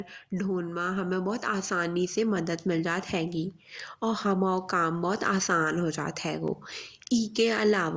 ढोन मा हमे बहुत आसानी से मदद मिल जात हेगी। और हमाओ काम बहुत आसान हो जात हेगो। एके अलावा